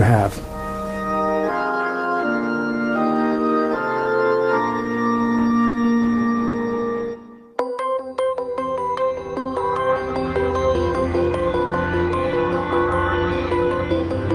have.